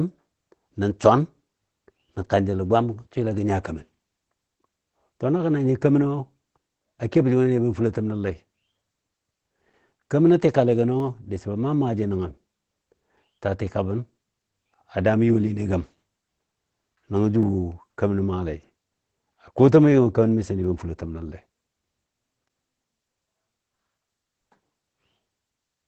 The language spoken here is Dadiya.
nən swan, nən kanjəlɔ gwam gə swɨle gə nya kemən. To na gəna nyi kemənɔ a kebɔ jʊnɨ nɨ bən fulotem nəllɛi, kemənɔ ti'kalɨ gənɔ disɔ bə maam nəngən ta tɨkabən a daam youlinɨ gəm. Nəngɔ jʊ kemənɔ maalei a kotəm mi gəm kemənɔ mɨsɔ nɨbən fulotəm nəl lɛɨ.